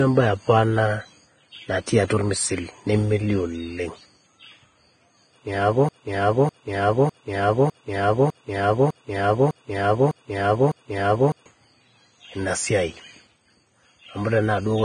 embaye apa ana natii atua ilmisili nemeilioo oleng. Naaku ina siai, amu tanaa duo